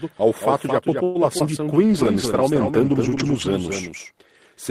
ao fato de a população de Queensland estar aumentando nos últimos anos.